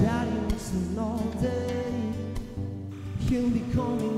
He'll be coming